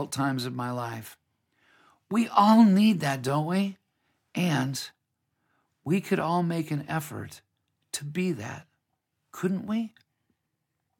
times of my life. We all need that, don't we? And we could all make an effort to be that, couldn't we?